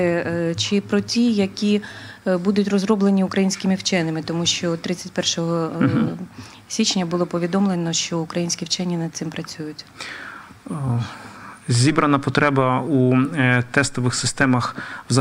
е, чи про ті, які будуть розроблені українськими вченими, тому що 31 січня було повідомлено, що українські вчені над цим працюють. Зібрана потреба у тестових системах